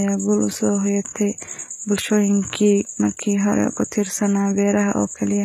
ayaa guul u soo hoyatay bulshooyinkii markii hore ku tiirsanaa beeraha oo keliya.